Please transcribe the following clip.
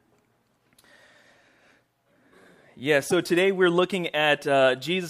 Yeah, so today we're looking at uh, Jesus